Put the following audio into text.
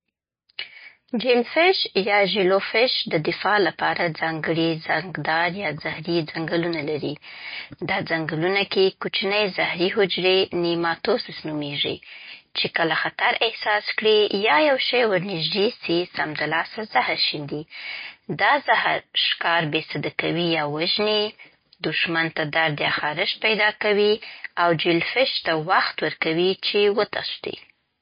جیلفش یا ژیلوفش د دفاع لپاره ځانګړي زنګدار یا زهري څنګلونه لري. دا څنګلونه کې کوچني زهري حجرې يعنې نیماتوسس نومیږې. چې کله خطر احساس کړي یا یو شی ورنږدې سي، سمدلاسه زهر شیندې. دا زهر: ښکار بې‌سده کوي یا وژني؛ دښمن ته درد یا خارښت پیدا کوي؛ او جیلفش ته وخت ورکوي چې وتښتي.